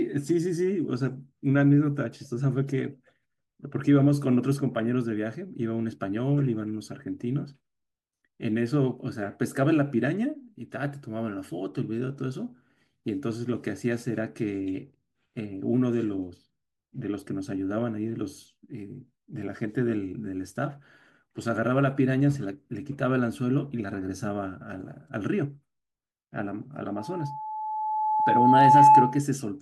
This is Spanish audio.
sí, sí, sí, o sea, una anécdota chistosa fue que, porque íbamos con otros compañeros de viaje, iba un español, iban unos argentinos. En eso, o sea, pescaban la piraña y ta, te tomaban la foto, el video, todo eso. Y entonces lo que hacías era que eh, uno de los, de los que nos ayudaban ahí, de los, eh, de la gente del, del staff, pues agarraba la piraña, se la- le quitaba el anzuelo y la regresaba a la- al río, a la- al Amazonas. Pero una de esas creo que se soltó